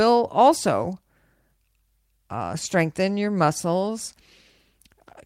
will also uh, strengthen your muscles.